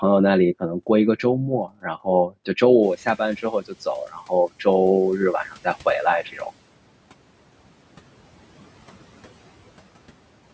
友那里，可能过一个周末，然后就周五我下班之后就走，然后周日晚上再回来这种。